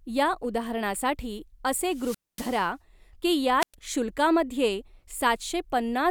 या उदाहरणासाठी असे की यात शुल्कामध्ये साडे सातशे